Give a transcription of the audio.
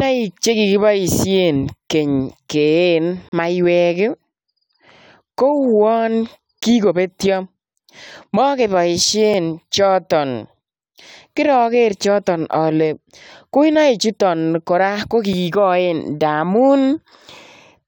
Kuionoik chekikiboishen keny keyeen maiwek ii kouon kikobetio mokeboishen choton kiroker choton ole kuinoichuton koraa kokikoen ndamun